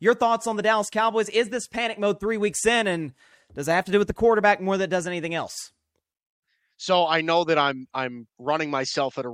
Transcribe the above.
your thoughts on the Dallas Cowboys? Is this panic mode three weeks in, and does it have to do with the quarterback more than it does anything else? So I know that I'm I'm running myself at a